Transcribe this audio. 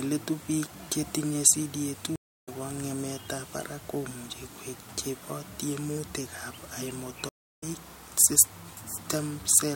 Neletu, biik chetinye CDA 2 nebo ng'emetab barak komuch koik chebo tiemutikab hematopoietic stem cell